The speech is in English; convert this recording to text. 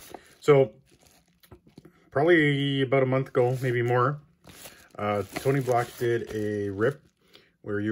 So, probably about a month ago, maybe more, uh, Tony Black did a rip where you